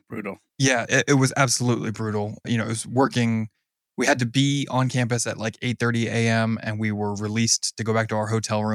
brutal. Yeah, it, it, was absolutely brutal. You know, it was working. We had to be on campus at like 8:30 a.m. and we were released to go back to our hotel